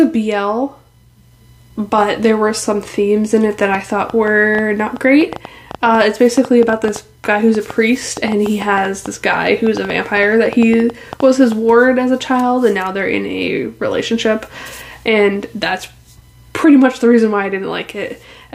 a BL, but there were some themes in it that I thought were not great. Uh, it's basically about this guy who's a priest and he has this guy who's a vampire that he was his ward as a child and now they're in a relationship and that's pretty much the reason why I didn't like it